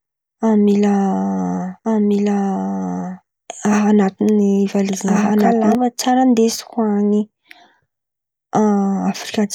mila raha an̈aty valizy nakà lamba tsara andesiko any. Afrika